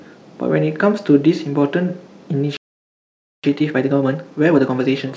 but when IT comes to this most important initiative by the government where were the conversations